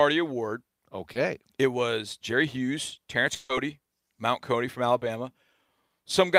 Award. Okay. It was Jerry Hughes, Terrence Cody, Mount Cody from Alabama, some guy